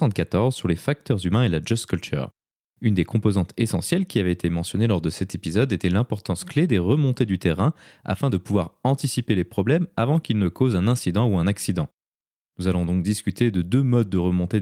74 sur les facteurs humains et la Just Culture. Une des composantes essentielles qui avait été mentionnée lors de cet épisode était l'importance clé des remontées du terrain afin de pouvoir anticiper les problèmes avant qu'ils ne causent un incident ou un accident. Nous allons donc discuter de deux modes de remontée